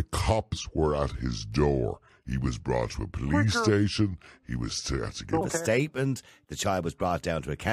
cops were at his door. He was brought to a police Quicker. station. He was to, had to give okay. a statement. The child was brought down to a